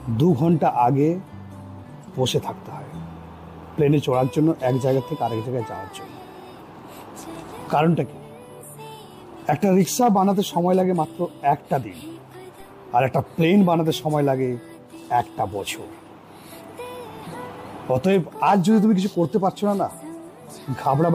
দু ঘন্টা আগে বসে থাকতে হয় প্লেনে চড়ার জন্য এক জায়গা থেকে আরেক জায়গায় যাওয়ার জন্য কারণটা কি একটা রিক্সা বানাতে সময় লাগে মাত্র একটা দিন আর একটা প্লেন বানাতে সময় লাগে একটা বছর অতএব আজ যদি তুমি কিছু করতে পারছো না না ঘাবড়াবার